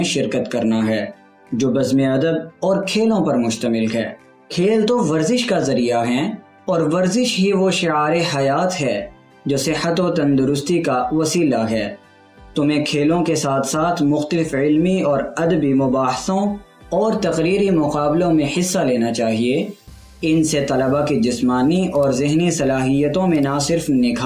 शिरकत करना है जो बज़म अदब और खेलों पर मुश्तमिल है खेल तो वर्जिश का ज़रिया है और वर्जिश ही वो शार हयात है जो सेहत व तंदुरुस्ती का वसीला है तुम्हें खेलों के साथ साथ मुख्तफ और अदबी मुबासों और तकरीरी मुकाबलों में हिस्सा लेना चाहिए इनसे तलबा की जिस्मानी और जहनी सलाहियतों में ना सिर्फ निखार